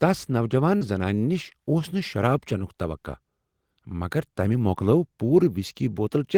تس نوجوان زنانہ نش اوس نہٕ شراب چینک توقع مگر تمہ مۄکلٲو پورٕ وسکی بوتل